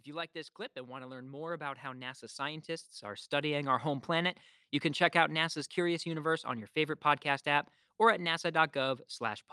If you like this clip and want to learn more about how NASA scientists are studying our home planet, you can check out NASA's Curious Universe on your favorite podcast app or at nasa.gov/podcasts.